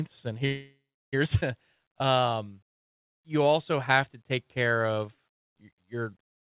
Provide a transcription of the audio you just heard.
and here's, um, you also have to take care of your